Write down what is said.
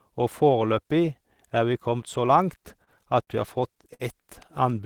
Og foreløpig er vi kommet så langt at vi har fått ett anbud